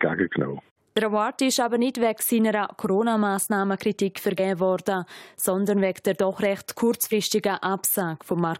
entgegengenommen. Der Award ist aber nicht wegen seiner Corona-Massnahmenkritik vergeben worden, sondern wegen der doch recht kurzfristigen Absage von Marco